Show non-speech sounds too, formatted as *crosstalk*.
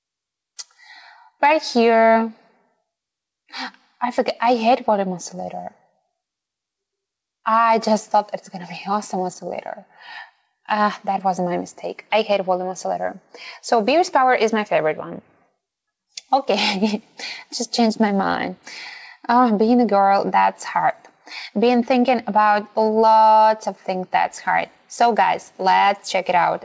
right here. I forget. I hate water oscillator. I just thought it's gonna be *laughs* awesome oscillator. Ah, uh, that was my mistake. I hate volume oscillator. So Bears Power is my favorite one. Okay, *laughs* just changed my mind. Ah, being a girl, that's hard been thinking about lots of things that's hard. So guys, let's check it out.